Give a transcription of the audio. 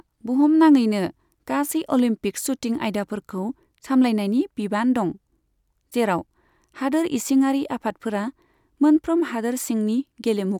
बुहुनाङैनो गासै Olympic shooting आयदाफोरखौ सामलायनायनि बिबान दं, जेराव हादोर इसिङारि आफादफोरा मोनफ्रोम हादोर सिंनि गेलेमुखौ